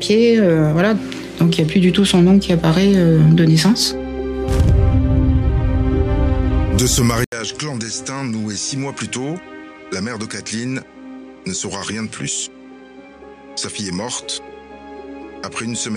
papiers, euh, voilà. Donc il n'y a plus du tout son nom qui apparaît euh, de naissance. De ce mariage clandestin noué six mois plus tôt, la mère de Kathleen ne saura rien de plus. Sa fille est morte après une semaine